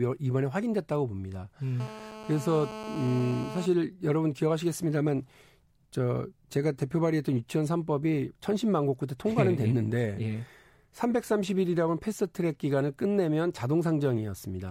이번에 확인됐다고 봅니다. 음. 그래서 음 사실 여러분 기억하시겠습니다만 저 제가 대표 발의했던 유치원 3법이 천신만고 끝에 통과는 예, 예. 됐는데 예. 330일이라는 패스트트랙 기간을 끝내면 자동 상정이었습니다.